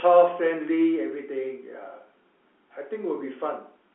child friendly everything ya I think will be fun